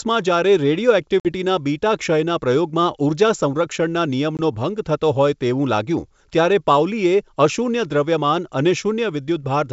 ત્રીસમાં જ્યારે રેડિયોઍક્ટિવિટીના બીટા ક્ષયના પ્રયોગમાં ઉર્જા સંરક્ષણના નિયમનો ભંગ થતો હોય તેવું લાગ્યુ ત્યારે પાઉલીએ અશૂન્ય દ્રવ્યમાન અને શૂન્ય વિદ્યુતભાર